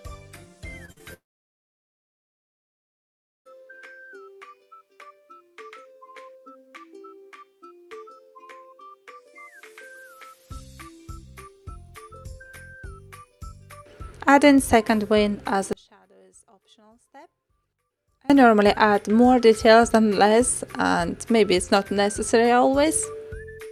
Add in second wind as a shadow is optional step. I normally add more details than less and maybe it's not necessary always.